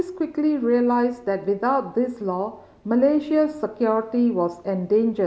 quickly realised that without this law Malaysia's security was endangered